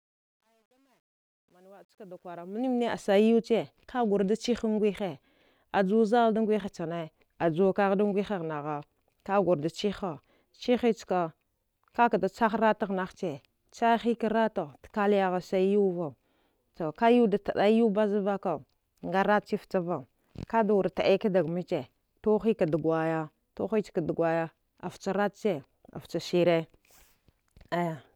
ai game maniu saka da kwara minime a sawe yechi gule ka glar da china ngwehe, a juwa sale da nghwehe chaha, a juwa kagha nghwhegh nagha, ka gur da chiha chiha chka ka ka da chaha rata gh nahe che, chahi ke vata ta kalyaghe savije yuva ta de taɗawi yu bazavaka, nga vat che ficha va kade wura ta'a waya ke dege miche tohi ka doguya tughi chka duguwa, aficha vate che a fiche duguya, aficha vate che a ficha duguya-shire ai